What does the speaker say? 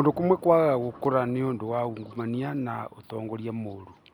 kũmwe kwagaga gũkũra nĩũndũ wa ungumania na ũtongoria mũũru